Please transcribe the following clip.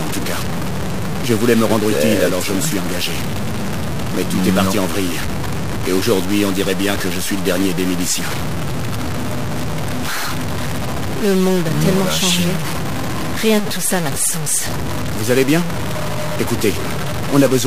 en tout cas. Je voulais me rendre utile, alors je me suis engagé. Mais tout est parti en vrille. Et aujourd'hui, on dirait bien que je suis le dernier des miliciens. Le monde a tellement changé. Rien de tout ça n'a de sens. Vous allez bien Écoutez, on a besoin